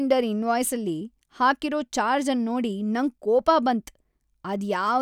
cylinder ಇನ್ವಾಯ್ಸ್ನಲ್ಲಿ ಹಾಕಿರೋ charge ಅನ್ನೋಡಿ ನಂಗ್ ಕೋಪ ಬಂತ್ ಅದು